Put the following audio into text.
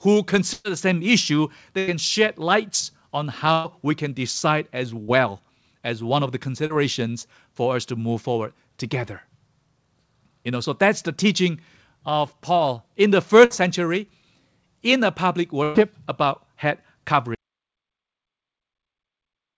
who consider the same issue, they can shed lights on how we can decide as well as one of the considerations for us to move forward together. You know, so that's the teaching of Paul in the first century in a public worship about head covering.